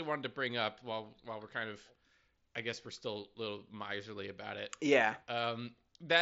wanted to bring up while while we're kind of, I guess we're still a little miserly about it. Yeah. Um. That